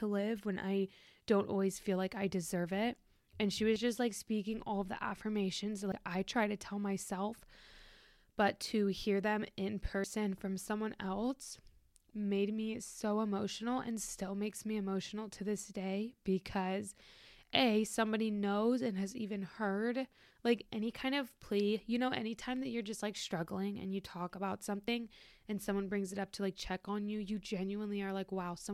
to live when I don't always feel like I deserve it. And she was just like speaking all the affirmations like I try to tell myself, but to hear them in person from someone else made me so emotional and still makes me emotional to this day because a, somebody knows and has even heard like any kind of plea. You know, anytime that you're just like struggling and you talk about something and someone brings it up to like check on you, you genuinely are like, wow, someone